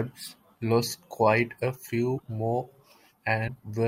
Habs lost quite a few more and were